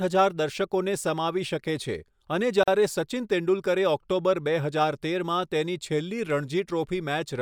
હજાર દર્શકોને સમાવી શકે છે અને જ્યારે સચિન તેંડુલકરે ઓક્ટોબર બે હજાર તેરમાં તેની છેલ્લી રણજી ટ્રોફી મેચ